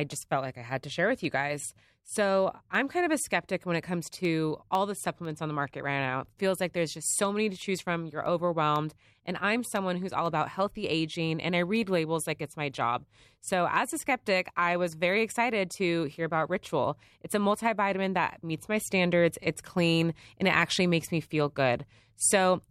just felt like I had to share with you guys. So, I'm kind of a skeptic when it comes to all the supplements on the market right now. It feels like there's just so many to choose from. You're overwhelmed. And I'm someone who's all about healthy aging and I read labels like it's my job. So, as a skeptic, I was very excited to hear about Ritual. It's a multivitamin that meets my standards, it's clean, and it actually makes me feel good. So